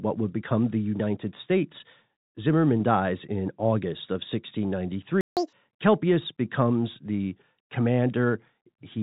what would become the United States, Zimmerman dies in August of 1693. Kelpius becomes the commander.